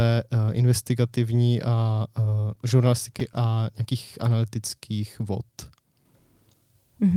té uh, investigativní a uh, žurnalistiky a nějakých analytických vod. Mm-hmm.